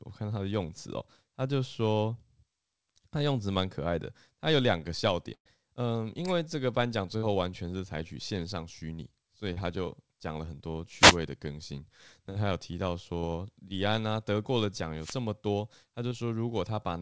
我看他的用词哦，他就说他用词蛮可爱的。他有两个笑点，嗯，因为这个颁奖最后完全是采取线上虚拟，所以他就讲了很多趣味的更新。那还有提到说李安呢得过的奖有这么多，他就说如果他把